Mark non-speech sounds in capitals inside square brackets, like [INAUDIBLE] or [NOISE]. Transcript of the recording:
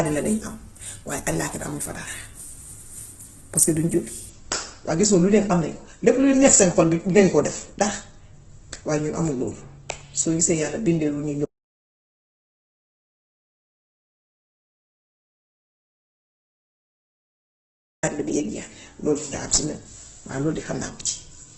àddina lañ am waaye allaaxiraa amuñu fa dara paska duñ julli. Waaye gisoo lu nekk am nañ ko. Lépp lu neex seen xol bi dinañ ko def ndax waaye ñun amuñu loolu. Soo gisee yàlla bindewuñu noonu bi yee jeex loolu [UNINTELLIGIBLE] waaye lool de xam naa ko si.